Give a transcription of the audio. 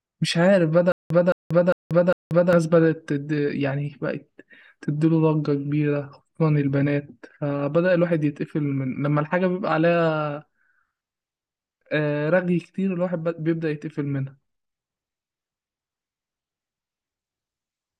مش عارف بدأ والناس بدأت تد... يعني بقت تديله ضجة كبيرة خصوصا البنات فبدأ الواحد يتقفل من لما الحاجة بيبقى عليها آه، رغي كتير الواحد بد- بيبدأ يتقفل منها